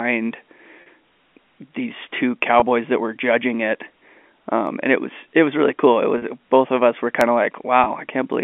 behind these two cowboys that were judging it. Um, and it was it was really cool. It was both of us were kind of like, wow, I can't believe